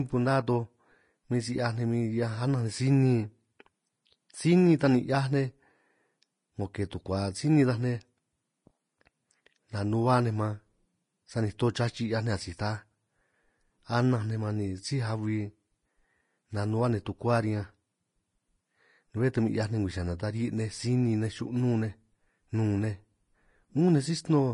Tiempo ná toj huin si 'hiaj nej min hiaj ananj nej sinin, sinin ta ni 'hiaj nej 'ngo ke tukua sinin taj nej, nanuhuá nej man sani to chachij 'hiaj nej asij ta, ananj nej man sij ahui ni nanuhuá nej tukuá riñanj bé ta min 'hiaj nej ngwii chana ta ri' nej sinin nej xu'nun nun nej, únj nej sí sno'o